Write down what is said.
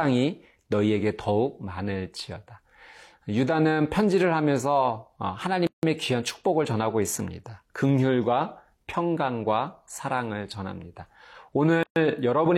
사랑이 너희에게 더욱 많을지어다. 유다는 편지를 하면서 어, 하나님의 귀한 축복을 전하고 있습니다. 긍휼과 평강과 사랑을 전합니다. 오늘 여러분이